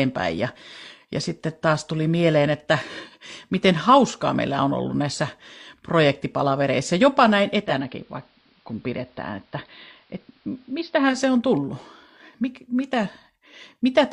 eteenpäin ja, ja sitten taas tuli mieleen, että miten hauskaa meillä on ollut näissä projektipalavereissa, jopa näin etänäkin vaikka kun pidetään, että, että mistähän se on tullut? Mik, mitä mitä